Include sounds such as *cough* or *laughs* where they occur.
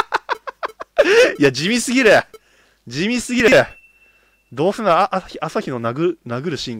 *laughs* いや地味すぎる地味すぎるどうせなあ朝日の殴殴るシーン